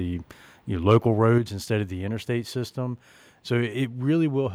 the you know, local roads instead of the interstate system. So it really will